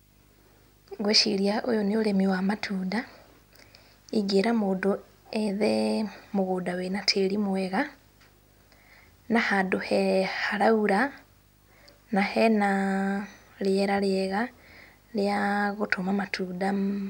Ngwĩciria ũyũ nĩ ũrĩmi wa matunda. Ingĩra mũndũ ethe mũgũnda wĩna tĩri mwega na handũ haraura na hena rĩera rĩega rĩa gũtũma matunda